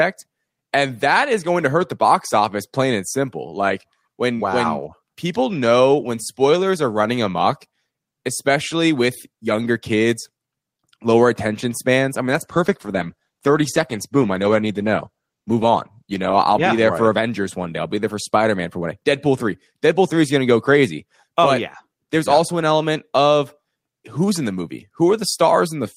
And that is going to hurt the box office, plain and simple. Like when wow. when people know when spoilers are running amok, especially with younger kids, lower attention spans. I mean, that's perfect for them. 30 seconds, boom, I know what I need to know. Move on. You know, I'll yeah, be there right. for Avengers one day. I'll be there for Spider Man for one day. Deadpool 3. Deadpool 3 is going to go crazy. Oh, but yeah. There's yeah. also an element of who's in the movie, who are the stars in the